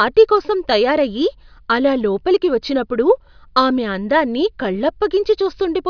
Party కోసం తయారయ్యి, అలా లోపలికి వచ్చినప్పుడు, ఆమె అందాన్ని కళ్ళప్పగించి చూస్తుండిపోయాను.